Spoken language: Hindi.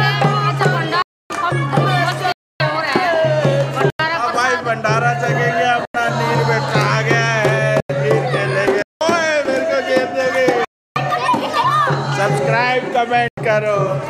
भंडारा चखेंगे अपना नीर आ गया है नीर खेलेंगे ओए सब्सक्राइब कमेंट करो